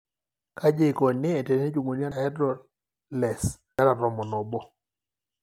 Kaji eikoni tenejung'uni ehydroxylase beta tomon oobo?